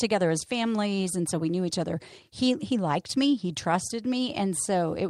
together as families, and so we knew each other. He he liked me, he trusted me, and so it